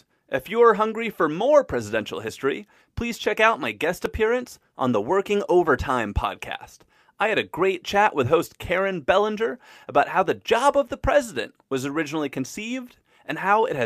If you are hungry for more presidential history, please check out my guest appearance on the Working Overtime podcast. I had a great chat with host Karen Bellinger about how the job of the president was originally conceived and how it has